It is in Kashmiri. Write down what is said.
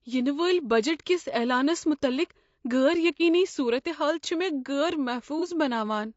ینہٕ والہِ بجٹ کس اعلانس مطلق غٲر یقینی صورتحال چھ مےٚ غٲر محفوظ بناوان۔